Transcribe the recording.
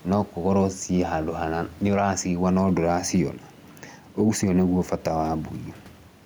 no gũkorwo ciĩ handũ hanu nĩ ũracigua no ndũraciona. Ũcio nĩguo bata wa mbugi.